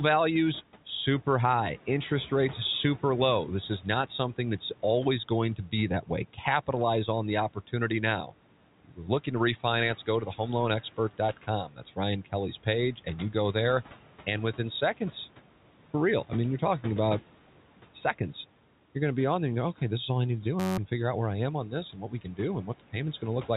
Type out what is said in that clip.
values super high, interest rates super low. This is not something that's always going to be that way. Capitalize on the opportunity now. If you're looking to refinance, go to the HomeLoanExpert.com. That's Ryan Kelley's page, and you go there, and within seconds, for real. I mean, you're talking about seconds you're going to be on there and go, okay, this is all I need to do, and can figure out where I am on this and what we can do and what the payment's going to look